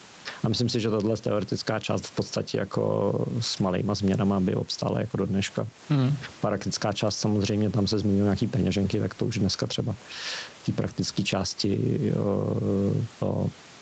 A myslím si, že tohle teoretická část v podstatě jako s malejma změnama by obstála jako do dneška. Mm. Praktická část samozřejmě, tam se zmiňují nějaký peněženky, tak to už dneska třeba v té praktické části to